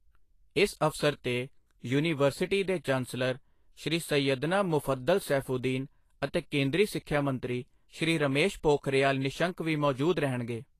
ਇਸ ਅਵਸਰ ਤੇ ਯੂਨੀਵਰਸਿਟੀ ਦੇ ਚਾਂਸਲਰ ਸ਼੍ਰੀ ਸੈਯਦਨਾ ਮੁਫੱਦਲ ਸੈਫੂਦੀਨ ਅਤੇ ਕੇਂਦਰੀ ਸਿੱਖਿਆ ਮੰਤਰੀ ਸ਼੍ਰੀ ਰਮੇਸ਼ ਪੋਖਰਿਯਾਲ ਨਿਸ਼ੰਕ ਵੀ ਮੌਜੂਦ ਰਹਿਣਗੇ।